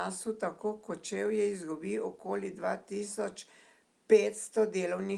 času tako Kočevje izgubi okoli dva tisoč petsto delovnih